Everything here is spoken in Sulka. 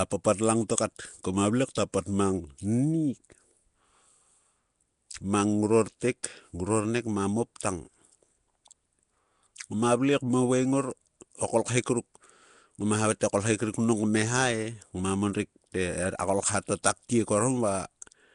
papat lang to kat, koma vle kta pat mang nnik mang ngrutek ngror nek mamoptang ngma vle mo veing. O kolkhek ruk ngom havaet o kolkhek ruk nong kimeha e, ngma mon rik te, a kokha to ta ktiek orom va